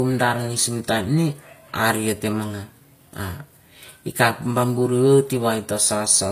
sim taim ni, are i ate malan ahh ikap ba bur oit va ta sa